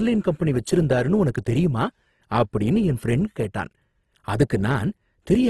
Airline company வச்சிருந்தாருன்னு உனக்கு தெரியுமா?" அப்படின்னு என் ஃப்ரெண்டு கேட்டான். அதுக்கு நான்